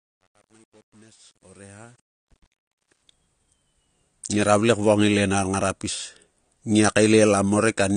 va kam ngae po pnes o-reha. ngera vle kvokong i lenar ngara pis. ngiak